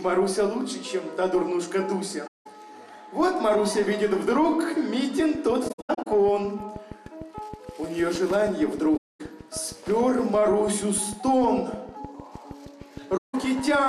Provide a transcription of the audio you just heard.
Маруся лучше, чем та дурнушка Дуся. Вот Маруся видит вдруг Митин тот флакон. У нее желание вдруг спер Марусю стон. Руки